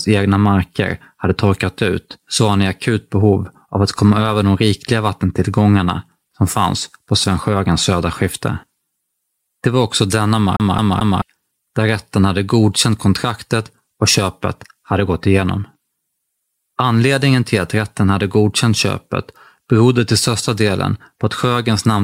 egna marker hade torkat ut så var han i akut behov av att komma över de rikliga vattentillgångarna som fanns på Svensjögans södra skifte. Det var också denna mark där rätten hade godkänt kontraktet och köpet hade gått igenom. Anledningen till att rätten hade godkänt köpet berodde till största delen på att Sjögrens